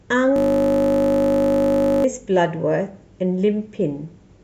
Ang Dennis Bloodworth and Lim Pin